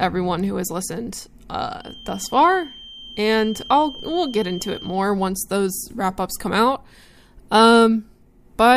everyone who has listened uh, thus far. And I'll we'll get into it more once those wrap ups come out. Um, but